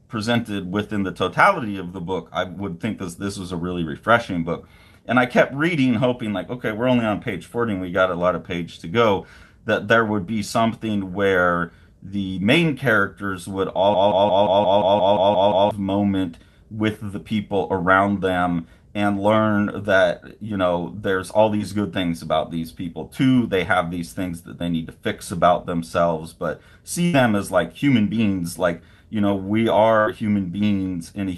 presented within the totality of the book, I would think this this was a really refreshing book. And I kept reading, hoping like, okay, we're only on page 14, we got a lot of page to go, that there would be something where the main characters would also moment with the people around them and learn that, you know, there's all these good things about these people. Two, they have these things that they need to fix about themselves, but see them as like human beings. Like, you know, we are human beings in a